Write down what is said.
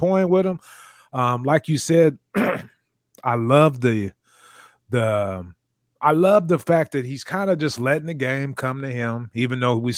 toying with him. Um, like you said, I love the the I love the fact that he's kind of just letting the game come to him, even though we